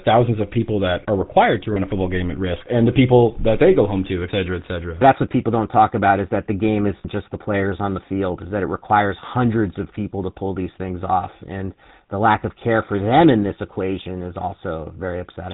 thousands of people that are required to run a football game at risk and the people that they go home to, et cetera, et cetera. That's what people don't talk about is that the game isn't just the players on the field, is that it requires hundreds of people to pull these things off. And the lack of care for them in this equation is also very upsetting.